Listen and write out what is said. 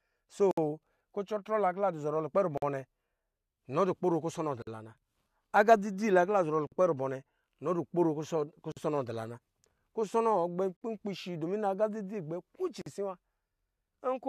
so kucɔtrɔ la kɔ la dɔ zɔrɔ lukpɛ rubɔ nɛ nɔ du kporo kusɔnɔ dula na, aga dzi dzi la kɔ la du zɔrɔ lukpa rubɔ nɛ nɔ du kpozo kuɔɔnɔ dɔ la na kusɔnɔ agba nkpi nkpi shi domi nɔ nga dzidzi gbɛ ko ici si nja